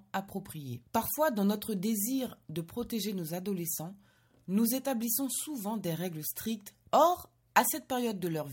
appropriés. Parfois, dans notre désir de protéger nos adolescents, nous établissons souvent des règles strictes. Or, à cette période de leur